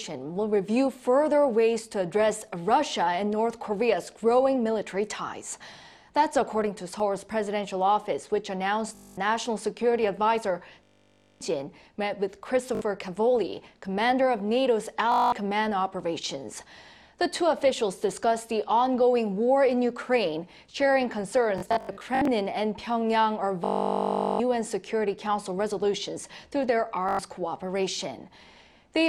will review further ways to address Russia and North Korea's growing military ties. That's according to Seoul's presidential office, which announced that National Security Advisor Ho-jin met with Christopher Cavoli, commander of NATO's Allied Command Operations. The two officials discussed the ongoing war in Ukraine, sharing concerns that the Kremlin and Pyongyang are UN Security Council resolutions through their arms cooperation. They